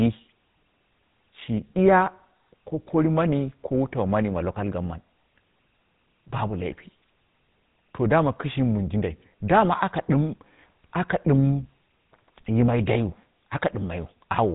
shi iya kokari mani ko wutau wutau mani ma local government babu laifi to daman kɨshimi mɨn jindai daman aka ɗɨm aka ɗɨm yimai daiyu aka ɗɨmmaiyu auwo